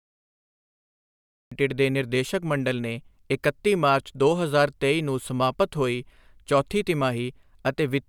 limited ਦੇ ਨਿਰਦੇਸ਼ਕ ਮੰਡਲ ਨੇ ਇਕੱਤੀ ਮਾਰਚ, ਦੋ ਹਜ਼ਾਰ ਤੇਈ ਨੂੰ ਸਮਾਪਤ ਹੋਈ ਚੌਥੀ ਤਿਮਾਹੀ ਅਤੇ ਵਿੱਤੀ